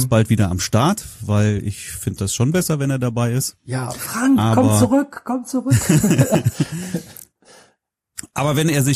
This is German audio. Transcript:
ist mhm. bald wieder am Start, weil ich finde das schon besser, wenn er dabei ist. Ja, Frank, Aber komm zurück, komm zurück. Aber wenn er sich